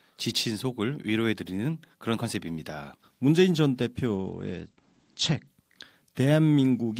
지친 속을 위로해드리는 그런 컨셉입니다. 문재인 전 대표의 책 대한민국이